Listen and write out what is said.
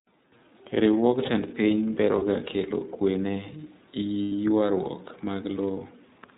Riwruog tend piny beroga kelo kwee ne yuaruok mag lowo.